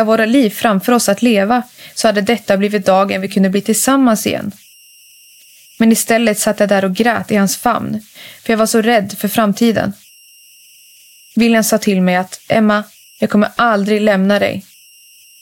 våra liv framför oss att leva så hade detta blivit dagen vi kunde bli tillsammans igen. Men istället satt jag där och grät i hans famn för jag var så rädd för framtiden. William sa till mig att Emma, jag kommer aldrig lämna dig.